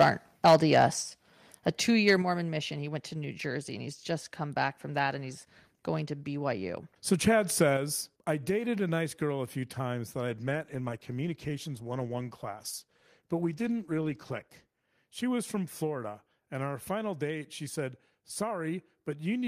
aren't LDS, a two year Mormon mission. He went to New Jersey and he's just come back from that and he's going to BYU. So Chad says, I dated a nice girl a few times that I'd met in my communications 101 class, but we didn't really click. She was from Florida, and on our final date, she said, Sorry, but you need